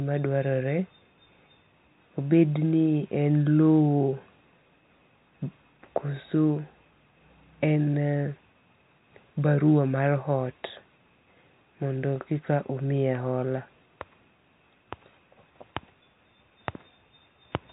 madwarore? obed ni en lowo koso en barua mar ot mondo eka umiya hola.